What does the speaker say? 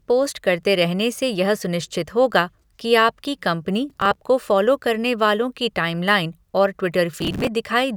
post करते रहने से यह सुनिश्चित होगा कि आपकी कंपनी आपको फॉलो करने वालों की टाइमलाइन और ट्विटर फीड में दिखाई